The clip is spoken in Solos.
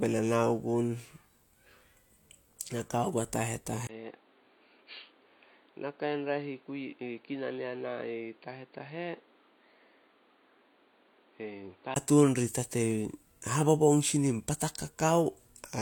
be na nao gun. Na kao gua Tahetahe. Naka in raeh i kinan yana i Tahetahe, katuun ri tatei habobong sin in patak kakao